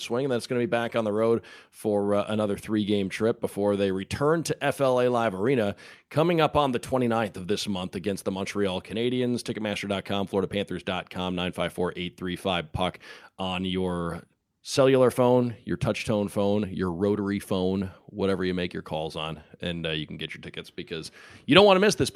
swing. And that's going to be back on the road for uh, another three game trip before they return to FLA Live Arena coming up on the 29th of this month against the Montreal Canadiens. Ticketmaster.com, FloridaPanthers.com, 954 835 Puck on your cellular phone, your touch tone phone, your rotary phone, whatever you make your calls on, and uh, you can get your tickets because you don't want to miss this